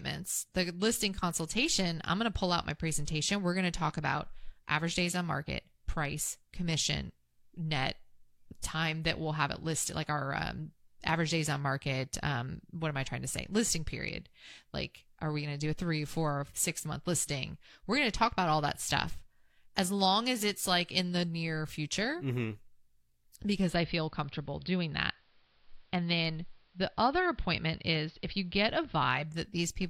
appointments the listing consultation i'm going to pull out my presentation we're going to talk about average days on market price commission net time that we'll have it listed like our um, average days on market. Um, what am I trying to say? Listing period. Like, are we going to do a three, four, six month listing? We're going to talk about all that stuff as long as it's like in the near future mm-hmm. because I feel comfortable doing that. And then the other appointment is if you get a vibe that these people